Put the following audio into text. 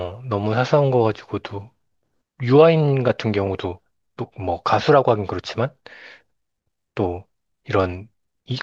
어, 너무 사소한 거 가지고도, 유아인 같은 경우도, 또 뭐 가수라고 하긴 그렇지만, 또 이런 이